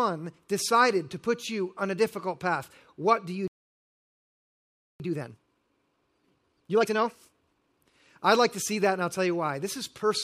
decided to put you on a difficult path, what do you do then? You like to know? I'd like to see that, and I'll tell you why. This is personal.